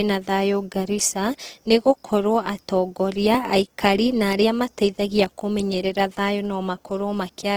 kwĩna thayũ Garissa, nĩgũkorwo atongoria, aikari na arĩa mateithagia kũmenyerera thayũ no makorwo